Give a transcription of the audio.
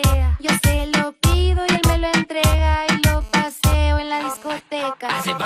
Yo se lo pido y él me lo entrega. Y lo paseo en la discoteca. Hace